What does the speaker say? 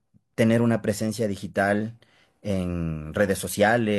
tener una presencia digital en redes sociales